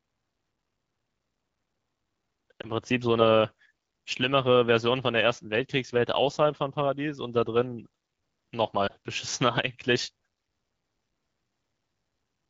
im Prinzip so eine schlimmere Version von der Ersten Weltkriegswelt außerhalb von Paradies und da drin nochmal beschissener eigentlich.